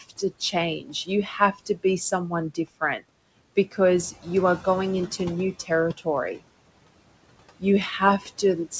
to change, you have to be someone different because you are going into new territory. You have to